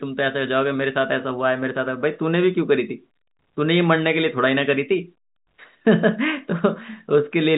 तुम तो ऐसे हो जाओगे मेरे साथ ऐसा हुआ है मेरे साथ है। भाई तूने भी क्यों करी थी तूने ये मरने के लिए थोड़ा ही ना करी थी तो उसके लिए